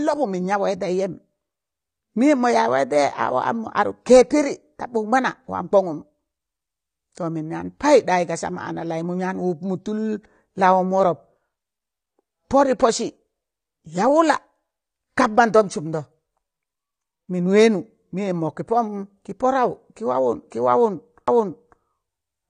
lobụ mịn ya waị taịzẹn mịyẹm mọ yaaz waịtaịzẹ a wam mọ adụk kẹb pịdị ta ɓụk mana wam kọngụm to mịn yaan payịn ɗayị, ga sama ana laịmụ mọ wụpmụ tụl, lawọn wọrọp pọdị pọsị ya wụla kap mandom sụmdọ mịn wẹẹnụ, mịyem mọ kị pọmụ kị pọda wụ kị wawụn kị wawọn